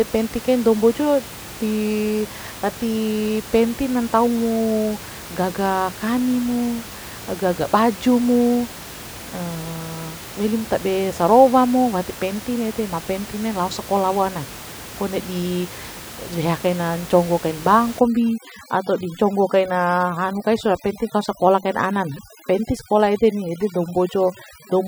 penti kain dou mbojo ti wati pentin na ntau mu gaga kani mu gaga baju mu welim tabe sarowa mu wati pentin ede ma pentin nen lao sakola wo ana kone di hea kaina nconggo kain bang kombi ato di nconggo kain hanu kai sura penti kau sakolah kain ana na penti skola ede ni ede dou mbojo dou